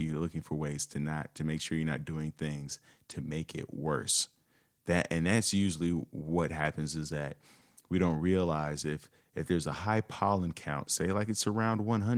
you're looking for ways to not to make sure you're not doing things to make it worse that and that's usually what happens is that we don't realize if if there's a high pollen count say like it's around 100